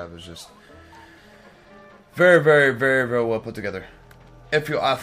is just very, very, very, very well put together. If you ask